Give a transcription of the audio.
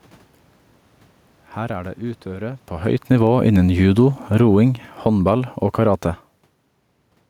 - Her er det utøvere på høyt nivå innen judo, roing, håndball og karate.